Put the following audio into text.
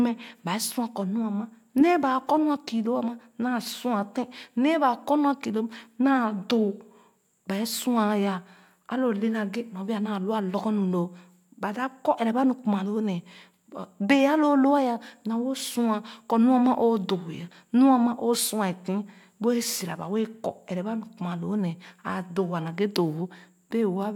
ba sua kɔ nu ama nee ba kɔ nu a kii loo ama na sua tèn nee ba kɔ nu a kii loo naa doo ba ee sua yah a lo o le naghe nyɔ bee a naa nu a lorgor nu loo ba dap kɔ ɛrɛba nu kuma loo nee but bee a lo loo naa woh o sua kɔ nu a ma o doo eh nu a ma o su a tèn wɛɛ sora ga ba wɛɛ kɔ ɛrɛ ba nu kunna loo nee āā a doo wa naghe doo-wo bee wo